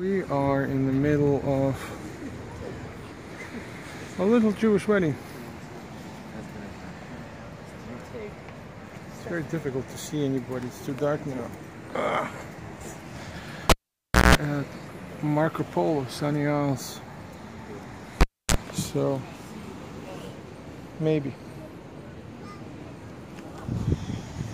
We are in the middle of a little Jewish wedding. It's very difficult to see anybody, it's too dark now. Ugh. Ah. at Marco Polo, Sunny Isles. So, maybe.